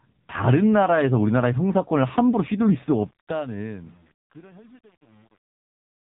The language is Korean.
다른 나라에서 우리나라 형사권을 함부로 휘둘릴 수 없다는 음. 그런 현실적인 좀 이유가 있습니다. 네, 지금 네.